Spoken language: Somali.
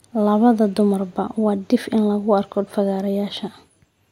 Labada dumarba waa dhif in lagu arko fagaarayaasha.